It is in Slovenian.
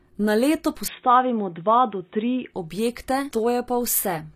Na leto postavimo dva do tri objekte, to je pa vse.